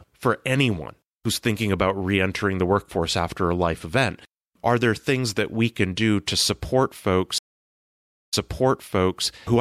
for anyone who's thinking about re entering the workforce after a life event. Are there things that we can do to support folks who